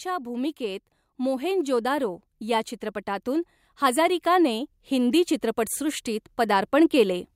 भूमिकेत मोहेंजो दारो या चित्रपटातून हजारिकाने हिंदी चित्रपटसृष्टीत पदार्पण केले.